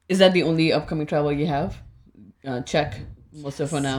Is that the only upcoming travel you have? Uh, check, Most of for now.